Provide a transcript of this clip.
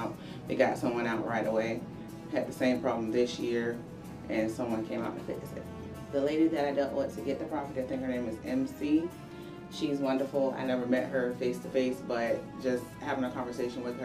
out. They got someone out right away. Had the same problem this year, and someone came out to fix it. The lady that I dealt with to get the property, I think her name is MC. She's wonderful. I never met her face to face, but just having a conversation with